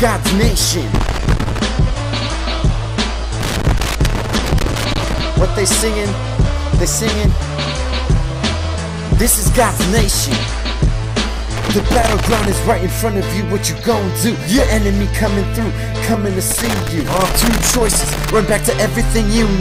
God's nation What they singing, they singing This is God's nation the battleground is right in front of you. What you gonna do? Your enemy coming through, coming to see you. Uh, Two choices: run back to everything you